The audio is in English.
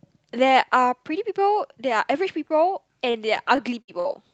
there are pretty people there are average people and there are ugly people